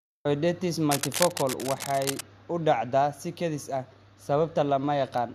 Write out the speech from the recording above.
Choroiditis Multifocal waxay u dhacdaa si kedis ah sababtana hadda lama yaqaan